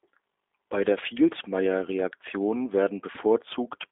Bei der Vilsmeier-Reaktion werden bevorzugt